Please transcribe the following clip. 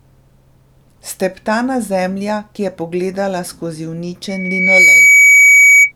Steptana zemlja, ki je pogledala skozi uničen linolej.